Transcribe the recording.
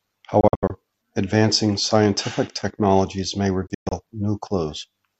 However, advancing scientific technologies may reveal new clues.